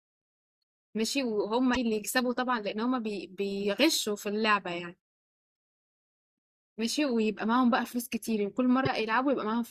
ماشي وهما اللي يكسبوا طبعا لأن هما بي... بيغشوا في اللعبة يعني ماشي ويبقى معاهم بقى فلوس كتير وكل مرة بقى يلعبوا يبقى معاهم